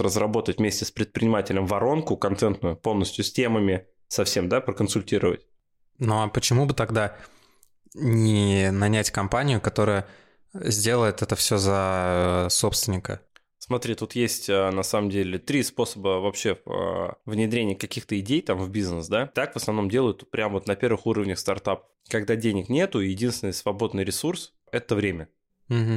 разработать вместе с предпринимателем воронку контентную полностью с темами, совсем, да, проконсультировать. Ну а почему бы тогда не нанять компанию, которая сделает это все за э, собственника? Смотри, тут есть э, на самом деле три способа вообще э, внедрения каких-то идей там в бизнес, да. Так в основном делают прямо вот на первых уровнях стартап. Когда денег нету, единственный свободный ресурс – это время. Угу.